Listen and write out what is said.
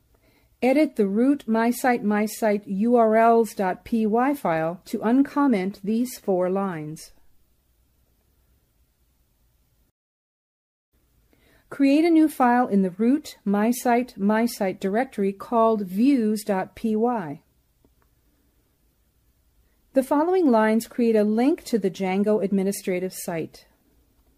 Edit the root mysite mysite urls.py file to uncomment these four lines. Create a new file in the root mysite mysite directory called views.py. The following lines create a link to the Django administrative site.